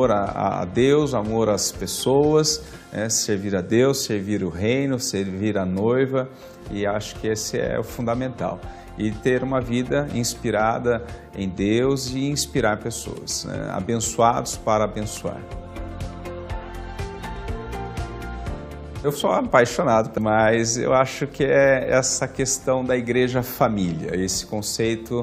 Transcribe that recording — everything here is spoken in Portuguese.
a, a Deus, amor às pessoas, né, servir a Deus, servir o reino, servir a noiva, e acho que esse é o fundamental e ter uma vida inspirada em Deus e inspirar pessoas, né? abençoados para abençoar. Eu sou apaixonado pela mas eu acho que é essa questão da Igreja Família, esse conceito